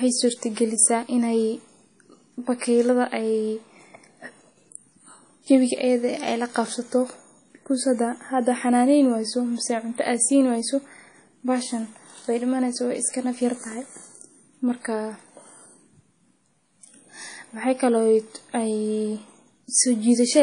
waxee surta galisa in ee bakeylada jawigeeda la qabsan laqabsato because hadaa xananeyni wayso ee cunta aa sini wayo wey iska dimani wey iska dimani sojidasha